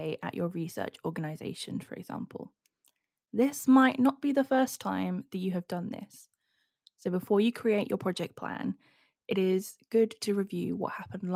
day at your research organisation, for example. This might not be the first time that you have done this. So, before you create your project plan, it is good to review what happened